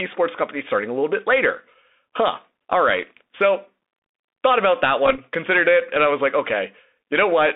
esports companies starting a little bit later. Huh. All right. So, thought about that one, considered it, and I was like, okay, you know what?